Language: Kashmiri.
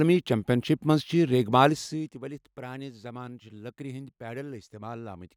عالمی چیمپئن شپ منٛز چھِ ریگ مال سۭتۍ ؤلِتھ پرانہِ زمانٕچ لکرٕ ہنٛدۍ پیڈل استعمال آمٕتۍ